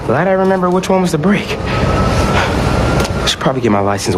which one was the break. I should probably get my license